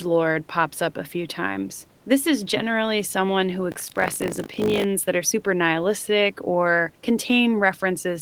lord pops up a few times. This is generally someone who expresses opinions that are super nihilistic or contain references